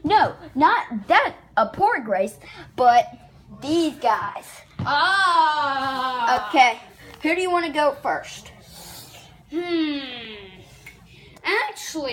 no, not that a poor race, but these guys. Ah. Okay. Who do you want to go first? Hmm. Actually,